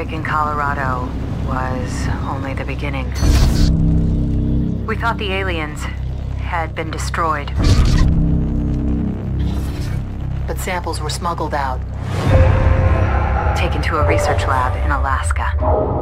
in Colorado was only the beginning. We thought the aliens had been destroyed. But samples were smuggled out. Taken to a research lab in Alaska.